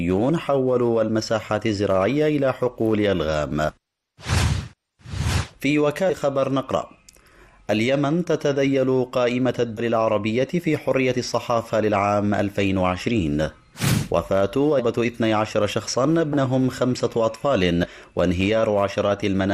حولوا المساحات الزراعية إلى حقول ألغام في وكالة خبر نقرأ اليمن تتذيل قائمة الدول العربية في حرية الصحافة للعام 2020 وفاة وإصابة 12 شخصا بينهم خمسة أطفال وانهيار عشرات